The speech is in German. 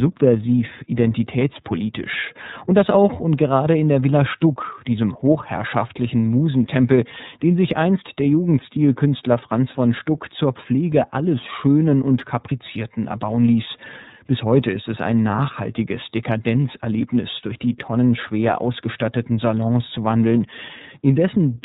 subversiv, identitätspolitisch. Und das auch und gerade in der Villa Stuck, diesem hochherrschaftlichen Musentempel, den sich einst der Jugendstilkünstler Franz von Stuck zur Pflege alles Schönen und Kaprizierten erbauen ließ. Bis heute ist es ein nachhaltiges Dekadenzerlebnis, durch die tonnenschwer ausgestatteten Salons zu wandeln. In dessen